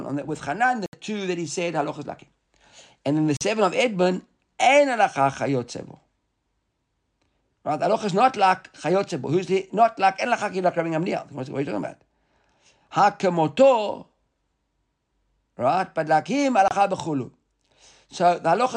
with Hanan, the two that he said halachas lakim. And then the seven of Edmon, Ein halacha chayotzebo. Right, halacha is not like chayotzebo. Who's the, not like, en halacha like Rabbi What are you talking about? Hakemoto, right, but like him, Alacha bechulu. So the halacha